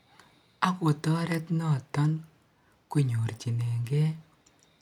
ak kotoret noton konyorchinege